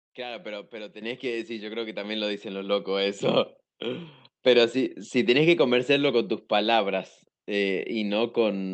Claro, pero, pero tenés que decir, yo creo que también lo dicen los locos eso. Pero sí, si tenés que convencerlo con tus palabras eh, y no con,